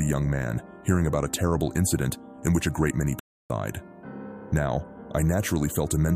a young man, hearing about a terrible incident in which a great many died. Now, I naturally felt immense